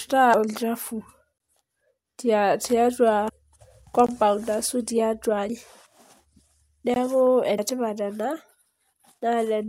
eshurtaa olchafu tiatua compound asu tiatua aji. Neeku enetipat ena, naa